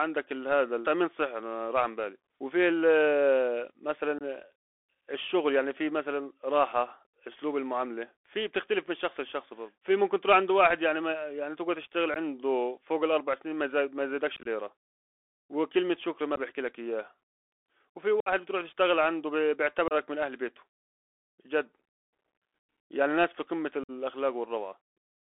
عندك هذا التامين الصحي انا راح عن بالي وفي مثلا الشغل يعني في مثلا راحه اسلوب المعامله في بتختلف من شخص لشخص برضه في ممكن تروح عند واحد يعني ما يعني تقعد تشتغل عنده فوق الاربع سنين ما يزيدكش ليره وكلمه شكر ما بيحكي لك اياها وفي واحد بتروح تشتغل عنده بيعتبرك من اهل بيته جد يعني ناس في قمه الاخلاق والروعه